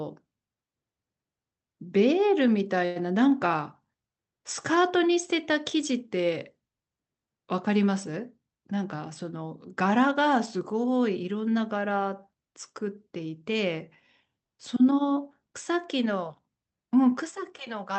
ベールみたいな、なんか、スカートに捨てた生地って、わかりますなんかその柄がすごいいろんな柄作っていてその草木の、うん、草木の